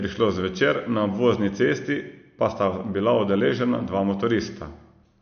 prišlo zvečer na Obvozni cesti, pa sta bila udeležena dva motorista.